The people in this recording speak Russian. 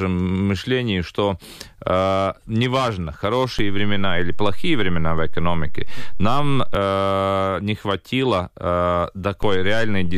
скажем, мышлению, что э, неважно, хорошие времена или плохие времена в экономике, нам э, не хватило э, такой реальной